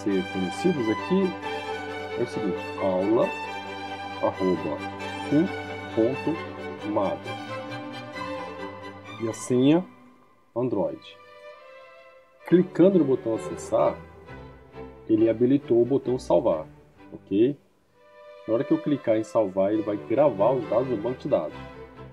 ser fornecidas aqui é o seguinte, aula e a senha Android. Clicando no botão acessar, ele habilitou o botão salvar, ok? Na hora que eu clicar em salvar, ele vai gravar os dados no banco de dados.